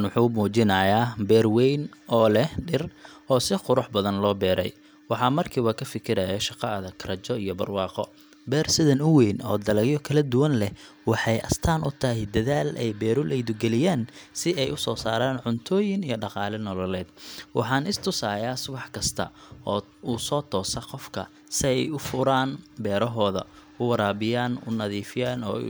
arko beertan oo leh dhir badan oo si qurux badan loo beeray, waxaan markiiba ka fikirayaa shaqo adag, rajo, iyo barwaaqo. Beer sidan u weyn oo dalagyo kala duwan leh waxay astaan u tahay dadaal ay beeraleydu geliyaan si ay u soo saaraan cuntoyin iyo dhaqaale nololeed. Waxaan is tusayaa subax kasta u sootoosa qofka si ay u furaan beerahooda, waraabiyaan, nadiifiyaan, oo ay u